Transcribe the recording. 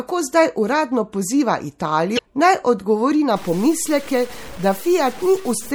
tako zdaj uradno poziva Italijo, naj odgovori na pomisleke, da Fiat ni